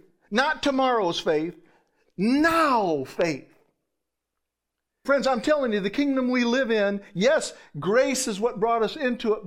not tomorrow's faith, now faith. Friends, I'm telling you, the kingdom we live in, yes, grace is what brought us into it,